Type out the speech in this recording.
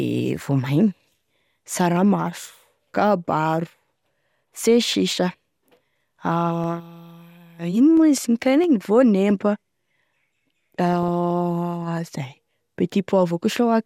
gne voamaigny: e saramaso, kabaro, sesisa ino moa izy io kanegny, voanemba, da zay, petit pois avao koa sa hoa